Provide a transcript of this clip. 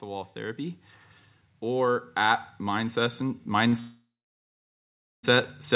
the wall therapy or at mindset session, mindset session, sorry,